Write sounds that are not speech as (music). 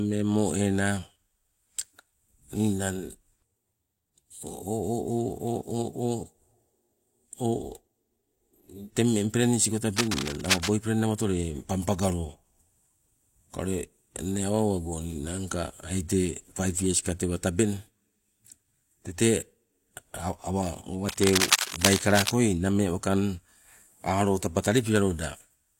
nammee mo ena ninang (hesitation) (unintelligible) teng ummeng prennisigo tabeng, ninang boipren nawato pangpagalo eng inne awa owago ninang paip iaska tabeng. Tete awa wate waikala koi nammee waking alo taba talipea loda,